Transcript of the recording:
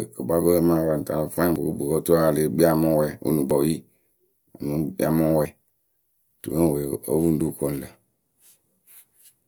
kɨkpakǝ we amaa fwanyɩ oturu a lée kpii a mɨŋ wɛɛ wɨnukpǝ wɨ yi a mɨŋ wɛ tuwǝ we ŋ we ǝ wɨ ŋ ru wɨ koonu lǝ̈.